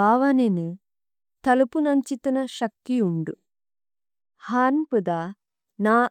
ബാവനെനു തളപുനംചിത്തന ശക്തിയുംഡു। ഹാന്പദ